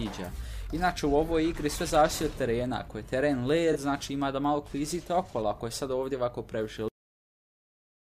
sviđa. Inače u ovoj igri sve zavisi od terena, ako je teren led, znači ima da malo klizite okolo, ako je sad ovdje ovako previše